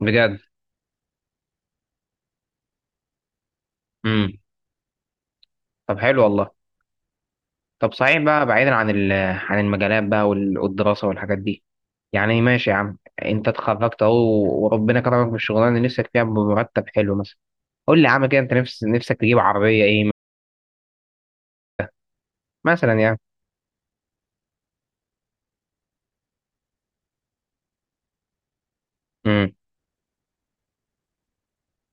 بجد امم طب حلو والله طب صحيح بقى بعيدا عن ال... عن المجالات بقى وال- والدراسه والحاجات دي يعني ماشي يا عم انت اتخرجت اهو وربنا كرمك بالشغلانه اللي نفسك فيها بمرتب حلو مثلا قول لي يا عم كده انت نفس نفسك تجيب عربيه ايه كده مثلا يعني امم